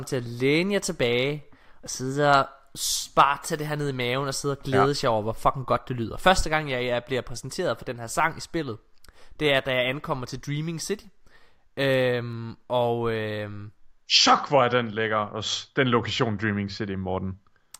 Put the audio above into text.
til at læne jer tilbage og sidde og bare tage det her ned i maven og sidde og glæde ja. sig over, hvor fucking godt det lyder. Første gang, jeg, bliver præsenteret for den her sang i spillet, det er, da jeg ankommer til Dreaming City. Øhm, og... Øhm, Chok, hvor er den lækker, den lokation Dreaming City, Morten.